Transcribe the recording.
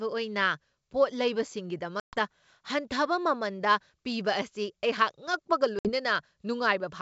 ꯑꯣꯏꯅ ꯄꯣꯠ ꯂꯩꯕꯁꯤꯡꯒꯤꯗꯃꯛꯇ ꯍꯟꯊꯕ ꯃꯃꯟꯗ ꯄꯤꯕ ꯑꯁꯤ ꯑꯩꯍꯥꯛ ꯉꯛꯄꯒ ꯂꯣꯏꯅꯅ ꯅꯨꯡꯉꯥꯏꯕ